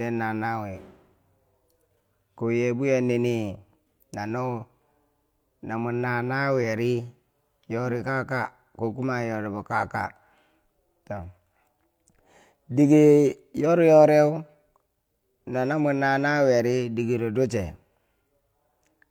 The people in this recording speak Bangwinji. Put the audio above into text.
mo nanawuye ko ye bwiye nini, na, no namwi na nawiyeri yori ka ka ko kuma yor bo ka ka to, dike yor yoreu Na la mwe na, nawiyeri dikeroduche